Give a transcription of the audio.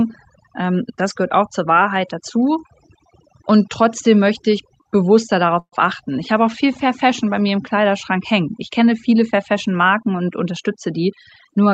Ähm, das gehört auch zur Wahrheit dazu. Und trotzdem möchte ich bewusster darauf achten. Ich habe auch viel Fair Fashion bei mir im Kleiderschrank hängen. Ich kenne viele Fair Fashion Marken und unterstütze die. Nur